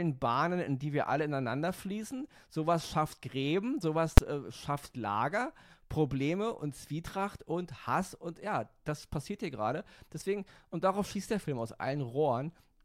Bahnen, in die wir alle ineinander fließen. Sowas schafft Gräben, sowas äh, schafft Lager, Probleme und Zwietracht und Hass und ja, das passiert hier gerade. Deswegen, und darauf schießt der Film aus allen Rohren,